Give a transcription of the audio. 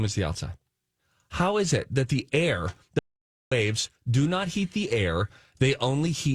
as the outside. How is it that the air, the microwaves, do not heat the air? They only heat